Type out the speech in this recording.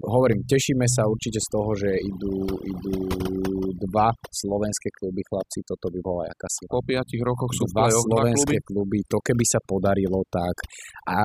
hovorím, tešíme sa určite z toho, že idú, idú dva slovenské kluby, chlapci, toto by bola jaká sila. Po piatich rokoch sú dva slovenské dva kluby. kluby. To keby sa podarilo, tak. A